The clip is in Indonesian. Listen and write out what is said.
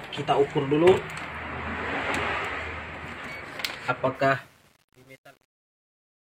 kita ukur dulu apakah di metal ini